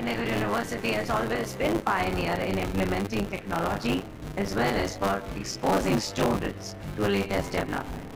Gandhinagar University has always been pioneer in implementing technology as well as for exposing students to latest developments.